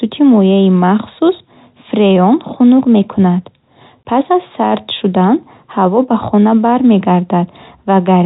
моеъи махсус фреон хунук мекунад. Пас аз сард шудан, ҳаво ба хона бармегардад, ва